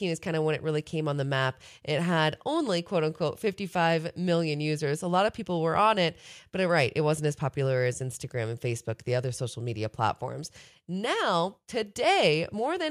is kind of when it really came on the map. It had only quote unquote 55 million users. A lot of people were on it, but right, it wasn't as popular as Instagram and Facebook, the other social media platforms. Now, today, more than